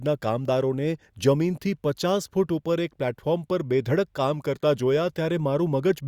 કામદારોને જમીનથી પચાસ ફૂટ ઉપર એક પ્લેટફોર્મ પર બેધડક કામ કરતાં જોયાં ત્યારે મારું મગજ